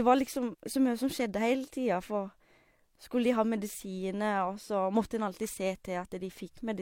var liksom så mye som skjedde heile tida, for skulle de ha medisiner, og så måtte en alltid se til at de fikk